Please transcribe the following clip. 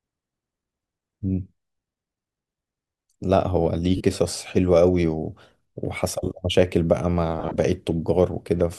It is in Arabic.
مم. لا هو ليه قصص حلوة قوي و... وحصل له مشاكل بقى مع بقية التجار وكده ف